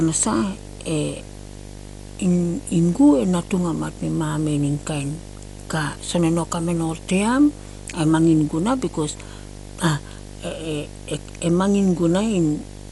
Tanasah in- in gu e natung hamat nin mamein in kain ka. Son eno kame no team, ai mangin guna bikos mangin guna in